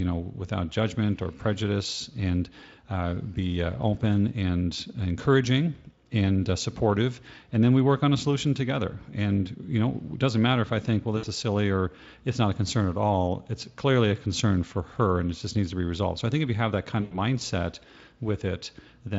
know, without judgment or prejudice, and uh, be uh, open and encouraging and uh, supportive and then we work on a solution together and you know it doesn't matter if i think well this is silly or it's not a concern at all it's clearly a concern for her and it just needs to be resolved so i think if you have that kind mindset with it then